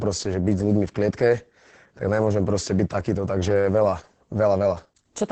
proste, že byť s ľuďmi v klietke, tak nemôžem proste byť takýto, takže veľa, veľa, veľa. Čo